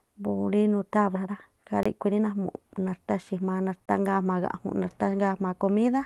purí nutháa̱n ja rá ikhaa ríkhui̱ rí najmu̱ꞌ na̱rta̱xi̱ nartangaa jma̱a gaꞌju̱nꞌ nartangaa jma̱a komidá